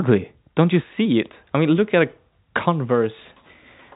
ugly. Don't you see it? I mean, look at a Converse